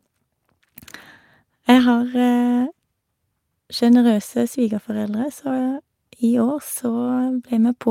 Jeg har generøse svigerforeldre, så i år så ble vi